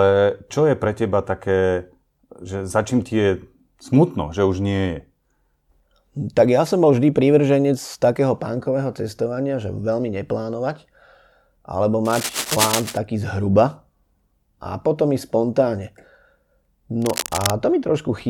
ale čo je pre teba také, že za čím ti je smutno, že už nie je? Tak ja som bol vždy prívrženec takého pánkového cestovania, že veľmi neplánovať, alebo mať plán taký zhruba a potom i spontáne. No a to mi trošku